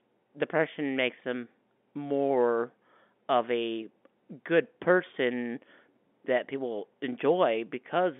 depression makes them more of a good person that people enjoy because